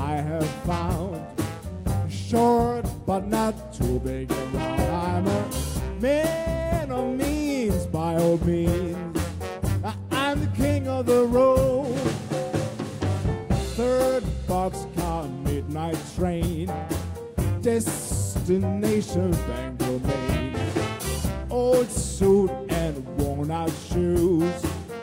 I have found. Short but not too big around. I'm a man of means by all means. boxcar midnight train destination Bangor, Maine. Old suit and worn out shoes.